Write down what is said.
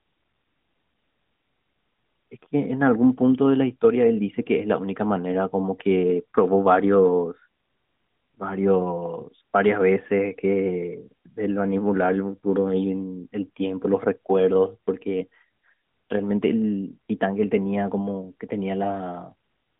Es que en algún punto de la historia él dice que es la única manera como que probó varios varios, varias veces que de lo manipular el futuro y en el tiempo, los recuerdos, porque realmente el titán que él tenía, como que tenía la,